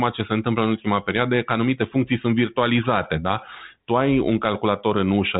ce se întâmplă în ultima perioadă e că anumite funcții sunt virtualizate. Da? Tu ai un calculator în ușă,